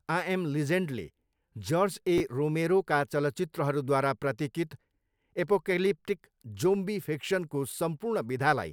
आइ am लिजेन्डले George A रोमेरोका चलचित्रहरूद्वारा प्रतीकित एपोकेलिप्टिक जोम्बी फिक्सनको सम्पूर्ण विधालाई